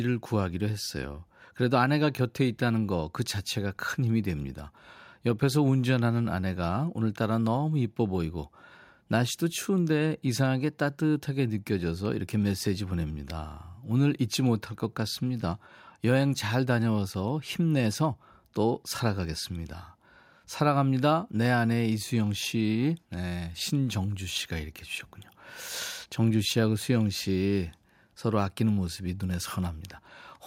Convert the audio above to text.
구하기로 했어요. 그래도 아내가 곁에 있다는 거 그 자체가 큰 힘이 됩니다. 옆에서 운전하는 아내가 오늘따라 너무 이뻐 보이고 날씨도 추운데 이상하게 따뜻하게 느껴져서 이렇게 메시지 보냅니다. 오늘 잊지 못할 것 같습니다. 여행 잘 다녀와서 힘내서 또 살아가겠습니다. 사랑합니다. 내 아내 이수영 씨, 네, 신정주 씨가 이렇게 주셨군요. 정주 씨하고 수영 씨 서로 아끼는 모습이 눈에 선합니다.